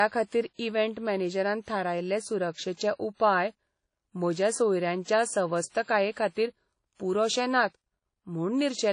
event मॅनेजरान थारायल्ले सुरक्षेचे उपाय म्हज्या सोयऱ्यांच्या सवस्तकायेखातीर पुरोशे नात म्हूण निरशेलें